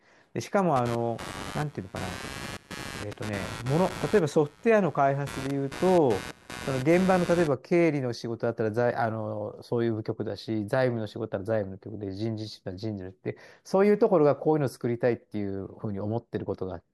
で、しかも、あの、なんていうのかな。えっとね、もの、例えばソフトウェアの開発で言うと、その現場の例えば経理の仕事だったら財、あの、そういう部局だし、財務の仕事だったら財務の局で、人事室なら人事のって、そういうところがこういうのを作りたいっていうふうに思ってることがあっ